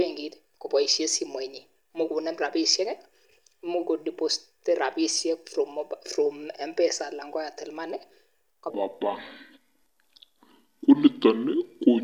benkit ko boishen simenyin, mukunde rabishek, mukudepositen rabishek from m-pesa anan ko Airtel money koba bank ku niton ko